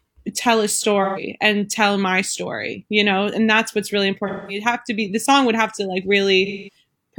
tell a story and tell my story, you know, and that's what's really important have to be the song would have to like really